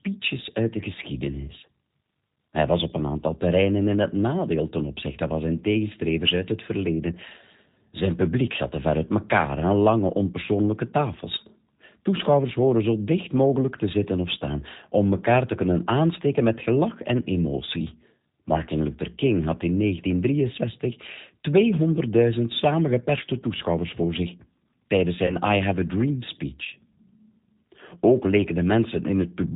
speeches uit de geschiedenis. Hij was op een aantal terreinen in het nadeel ten opzichte van zijn tegenstrevers uit het verleden. Zijn publiek zat te ver uit elkaar aan lange onpersoonlijke tafels. Toeschouwers horen zo dicht mogelijk te zitten of staan, om elkaar te kunnen aansteken met gelach en emotie. Martin Luther King had in 1963 200.000 samengeperste toeschouwers voor zich tijdens zijn I Have a Dream speech. Ook leken de mensen in het